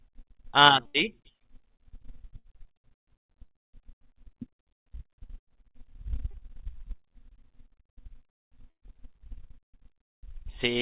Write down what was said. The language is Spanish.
Ah, sí. Sí,